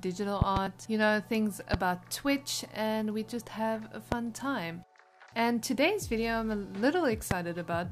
digital art, you know, things about Twitch and we just have a fun time. And today's video I'm a little excited about